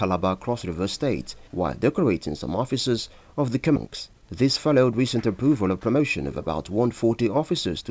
Calabar, Cross River State, while decorating some officers of the command ranks. This followed recent approval of promotion of about 140 officers to